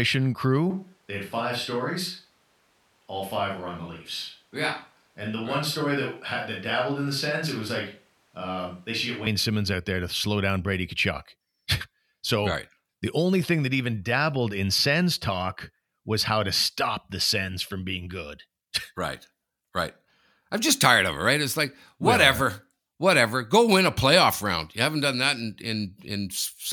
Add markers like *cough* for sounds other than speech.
intermission crew they had five stories. All five were on the Leafs. Yeah, and the right. one story that had that dabbled in the Sens, it was like uh, they should get Wayne Simmonds out there to slow down Brady Tkachuk. *laughs* so right. the only thing that even dabbled in Sens talk was how to stop the Sens from being good. right, right. I'm just tired of it, right? It's like, whatever, yeah. whatever. Go win a playoff round. You haven't done that in, in, in